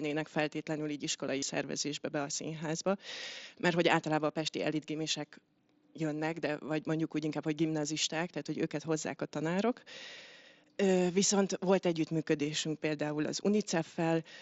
feltétlenül így iskolai szervezésbe be a színházba, mert hogy általában a pesti elitgimisek jönnek, de vagy mondjuk úgy inkább, hogy gimnazisták, tehát hogy őket hozzák a tanárok, Viszont volt együttműködésünk például az UNICEF-fel,